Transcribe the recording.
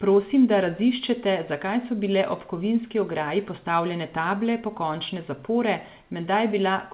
Prosim, da raziščete, zakaj so bile ob kovinski ograji postavljene table pokončne zapore, menda je bila